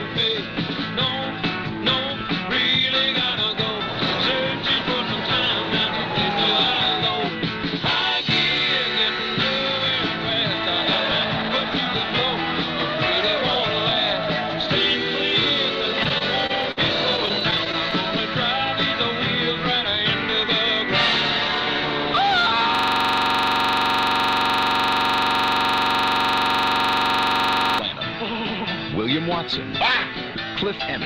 Lannom. Oh. William Watson. Back. Cliff